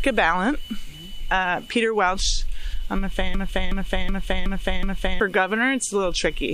Balint, uh, Peter Welch, I'm a fan for governor, it's a little tricky.